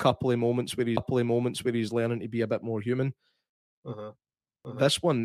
couple of moments where he's learning to be a bit more human. Uh-huh. This one it just seems to be